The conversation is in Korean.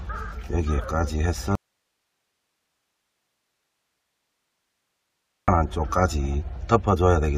여기까지 해서 한쪽까지 덮어줘야 되기